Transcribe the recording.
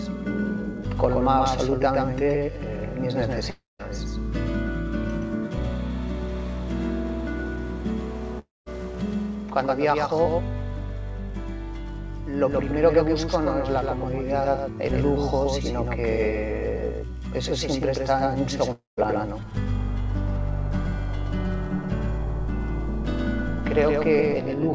mm, colma absolutamente eh, mis necesidades. Cuando viajo, lo primero que busco no es la comodidad, el lujo, sino que eso siempre está en segundo plano. Creo que el